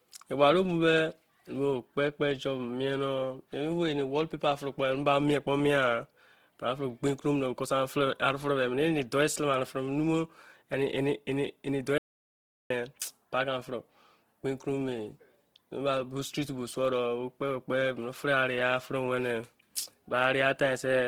oh, wall paper fre kpo mene ba mie kpo mie, ene dio street duo shodo.